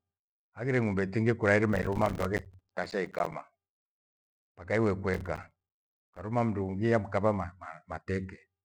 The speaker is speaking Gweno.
aghire ng'ombe tingi kwairima iruma mundu aghe kashe ikama. Mpaka iwe kweka ukaruma mdu hungi yamkava ma- mateke